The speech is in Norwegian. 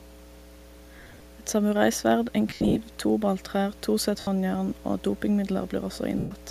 Et samuraisverd, en kniv, to balltrær, to sett håndjern og dopingmidler blir også inndratt.